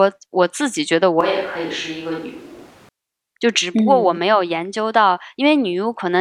我自己觉得我也可以是一个女巫，就只不过我没有研究到，因为女巫可能